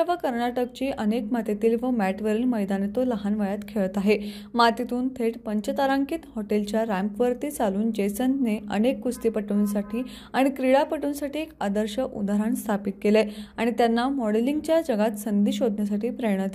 व कर्नाटकची अनेक मातीतील व मॅटवरील मैदाने तो लहान वयात खेळत आहे मातीतून थेट पंचतारांकित हॉटेलच्या रॅम्पवरती चालून जेसनने अनेक कुस्तीपटूंसाठी आणि क्रीडापटूंसाठी एक आदर्श उदाहरण स्थापित केले आणि त्यांना मॉडेलिंगच्या जगात संधी शोधण्यासाठी करण्यासाठी प्रेरणा